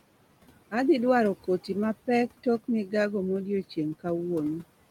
Adhi dwaro koti na mapek tok migago modiecheng' kawuono